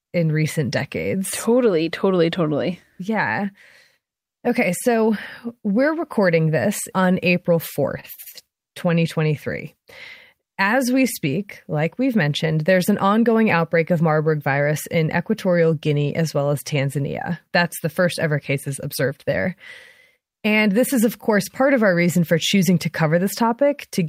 in recent decades. Totally, totally, totally. Yeah. Okay, so we're recording this on April 4th, 2023. As we speak, like we've mentioned, there's an ongoing outbreak of Marburg virus in Equatorial Guinea as well as Tanzania. That's the first ever cases observed there. And this is, of course, part of our reason for choosing to cover this topic to